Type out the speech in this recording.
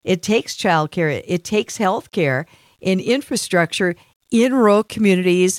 it takes child care, it takes health care and infrastructure in rural communities